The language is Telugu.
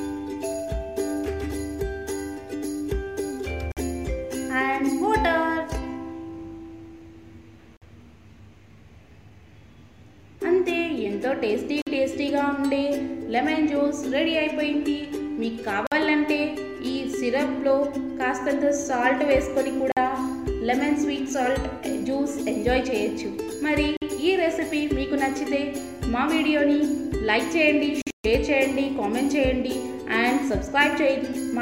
అండ్ వాటర్ అంతే ఎంతో టేస్టీ టేస్టీగా ఉండే లెమన్ జ్యూస్ రెడీ అయిపోయింది మీకు కావాలంటే ఈ సిరప్లో కాస్తంత సాల్ట్ వేసుకొని కూడా lemon sweet salt juice enjoy చేయొచ్చు మరి ఈ రెసిపీ మీకు నచ్చితే మా వీడియోని లైక్ చేయండి షేర్ చేయండి కామెంట్ చేయండి అండ్ సబ్స్క్రైబ్ చేయండి